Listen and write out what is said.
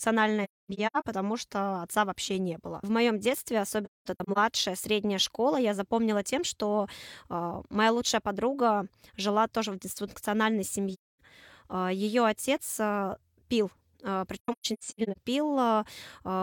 дисфункциональная семья, потому что отца вообще не было. В моем детстве, особенно вот эта младшая, средняя школа, я запомнила тем, что э, моя лучшая подруга жила тоже в дисфункциональной семье. а, ее отец э, пил а, причем очень сильно пил, а, а,